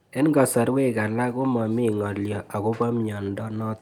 Eng'kasarwek alak ko mami ng'alyo akopo miondo notok